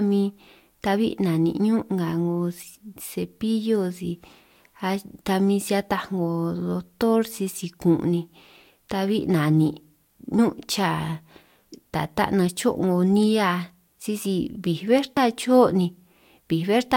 min ta'bi' na'nin' ñun' nga 'ngo sepillo si ta min si ataj 'ngo doctor sisi kun' ni, ta'bi' na'nin' ñun' chaa ta ta nanj cho' 'ngo nihia sisi bbij berta cho' ni bbij berta